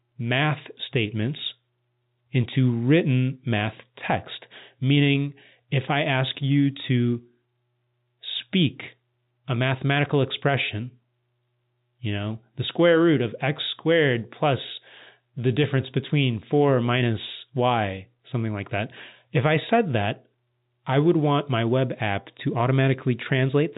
math statements into written math text, meaning if I ask you to speak a mathematical expression, you know, the square root of x squared plus the difference between 4 minus y, something like that. If I said that, I would want my web app to automatically translate